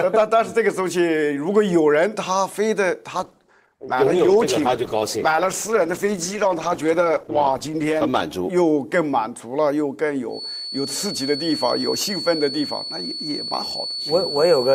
但但是这个东西，如果有人他非得他。买了游艇，买了私人的飞机，让他觉得哇，今天很满足，又更满足了，又更有有刺激的地方，有兴奋的地方，那也也蛮好的。我我有个这个